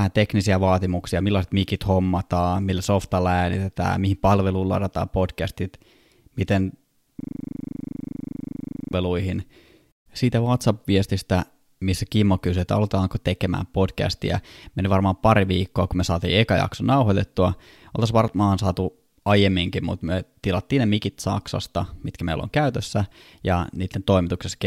vähän teknisiä vaatimuksia, millaiset mikit hommataan, millä softalla äänitetään, mihin palveluun ladataan podcastit, miten, palveluihin – siitä WhatsApp-viestistä, missä Kimmo kysyi, että aloitetaanko tekemään podcastia. Meni varmaan pari viikkoa, kun me saatiin eka jakso nauhoitettua. Oltaisiin varmaan saatu aiemminkin, mutta me tilattiin ne mikit Saksasta, mitkä meillä on käytössä, ja niiden toimituksessa